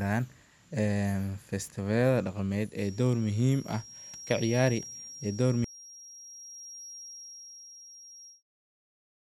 karan vesti daqameed muhiim ah ka ciyari ee dor muhiim